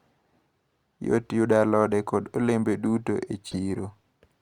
Yot yudo alode kod olembe duto e chiro.